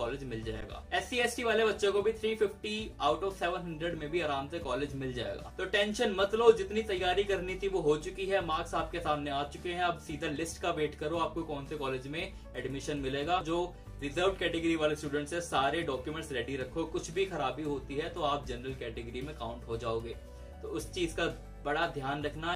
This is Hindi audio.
कॉलेज मिल जाएगा एस सी वाले बच्चों को भी 350 आउट ऑफ 700 में भी आराम से कॉलेज मिल जाएगा तो टेंशन मत लो जितनी तैयारी करनी थी वो हो चुकी है मार्क्स आपके सामने आ चुके हैं अब सीधा लिस्ट का वेट करो आपको कौन से कॉलेज में एडमिशन मिलेगा जो रिजर्व कैटेगरी वाले स्टूडेंट्स है सारे डॉक्यूमेंट्स रेडी रखो कुछ भी खराबी होती है तो आप जनरल कैटेगरी में काउंट हो जाओगे तो उस चीज का बड़ा ध्यान रखना